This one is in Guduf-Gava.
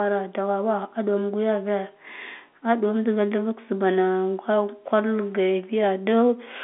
da ɓe aɗuwan gatare aɗuwanda vik subha nga in kwarnige biya dun